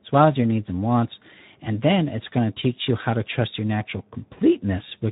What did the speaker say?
as well as your needs and wants. And then it's going to teach you how to trust your natural completeness, which